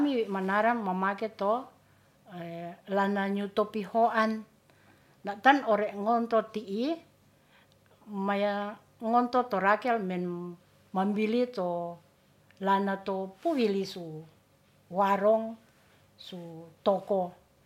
wi' manaran mamake to lana nyuto pihoan. Na'tan ore ngonto ti'i maya ngonto to rakel men mambili to lana to puilisu warong su toko